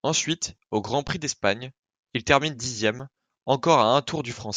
Ensuite, au Grand Prix d'Espagne, il termine dixième, encore à un tour du Français.